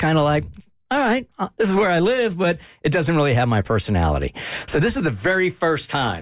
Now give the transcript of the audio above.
kind of like all right, uh, this is where I live, but it doesn't really have my personality. So this is the very first time